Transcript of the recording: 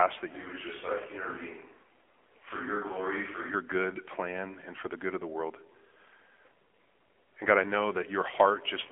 ask that you would just like intervene for your glory, for your good plan, and for the good of the world. And God, I know that your heart just